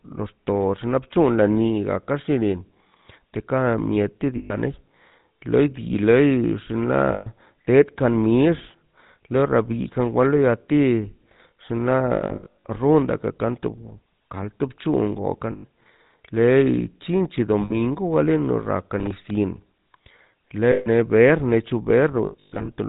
tox naꞌ bc̱hunle ni agaxini teka miete dianei leidi ḻei xinḻa tetka nix lerra bikan wale a ti shunla rrunda kak kanto- kanto bc̱hun wokan ḻei chinche domingu alen norraka nis yin ḻene ber ṉec̱hu berro tikan tele